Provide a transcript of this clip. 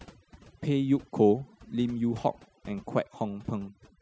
Phey Yew Kok Lim Yew Hock and Kwek Hong Png